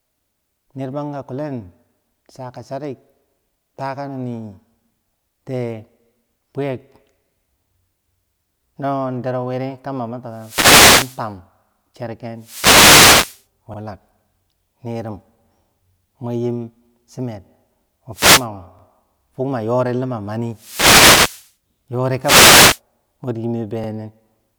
nirbanka kulen, chaka charik, taka ka nini te bwiye, no dero wiri kambo min tike an twam cher ken gwam wulak nirum mun yim sumer wo fugma fugma yori lima mani, yorikabo mur yimeh benen